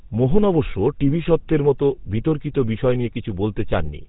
মোহন অবশ্য, টিভি সত্ত্বের মতো, বিতর্কিত বিষয় নিয়ে কিছু বলতে চাননি